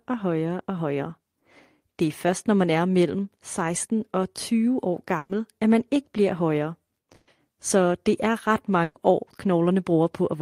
og højere og højere. Det er først, når man er mellem 16 og 20 år gammel, at man ikke bliver højere. Så det er ret mange år, knoglerne bruger på at